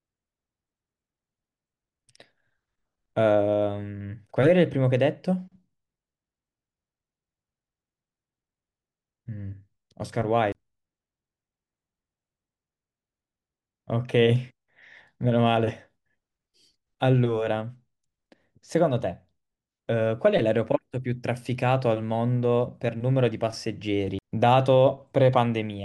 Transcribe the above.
Ehm, qual era il primo che hai detto? Mm, Oscar Wilde. Ok, meno male. Allora, secondo te, eh, qual è l'aeroporto più trafficato al mondo per numero di passeggeri, dato pre-pandemia,